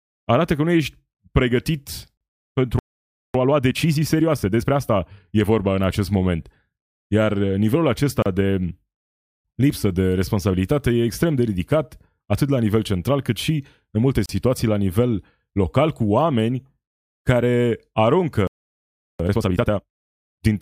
arată că nu ești pregătit pentru a lua decizii serioase. Despre asta e vorba în acest moment. Iar nivelul acesta de lipsă de responsabilitate e extrem de ridicat, atât la nivel central, cât și în multe situații la nivel local, cu oameni care aruncă responsabilitatea dintr-o